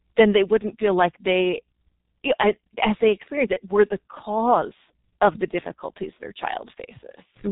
then they wouldn't feel like they, you know, as they experience it, were the cause of the difficulties their child faces.